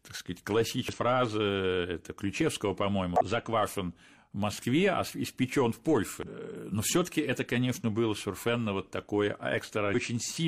так сказать, классическая фраза, это Ключевского, по-моему, заквашен в Москве, а испечен в Польше, Но все-таки это, конечно, было совершенно вот такое экстраординарное очень